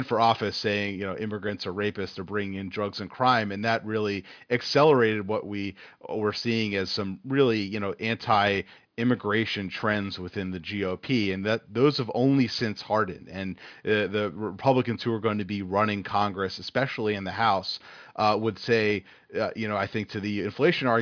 for office saying you know immigrants are rapists they're bringing in drugs and crime and that really accelerated what we were seeing as some really you know anti immigration trends within the GOP, and that those have only since hardened. And uh, the Republicans who are going to be running Congress, especially in the House, uh, would say, uh, you know, I think to the inflation